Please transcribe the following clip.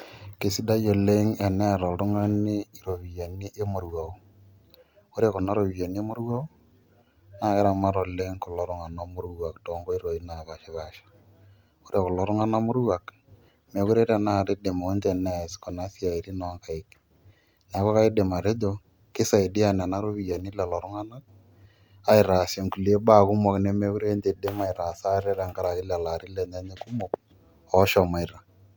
Kesidai eneeta oltung'ani ropiyiani emoruao. Ore kuna ropiyiani emoruao, naa keramat oleng kulo tung'anak moruak tonkoitoii napashipasha. Ore kulo tung'anak moruak, mekure tanakata idimu nche nees kuna siaitin onkaik. Neeku kaidim atejo, kisaidia nena ropiyiani lelo tung'anak, aitaasie nkulie baa kumok nemekure nche idim aitaasa ate tenkaraki lelo arin lenye kumok, oshomoita.